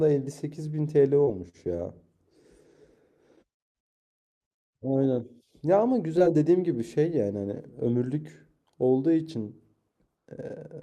58 bin TL olmuş ya. Aynen. Ya ama güzel dediğim gibi şey yani hani ömürlük olduğu için